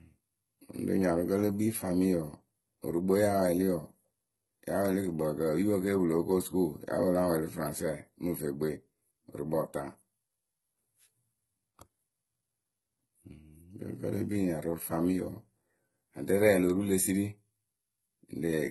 Rɨ nyarɨwǝ kǝ́ le kpii fami wǝǝ, wɨrɨkpǝ we ya wɛɛlɩ wǝǝ, ya wɛɛlɩ kɨkpǝǝkǝ epipǝ ke pɨ lóo ko sukuu ya pǝ la ŋ wɛɛlɩ fɨraŋsɛ mɨ vegbee wɨrɨkpǝ wɨta. Kǝ́ le kpii rɨ nyarɨwǝ rɨ fami wǝǝ aɖɛ rɛɛ lo ru le siri. Ŋlë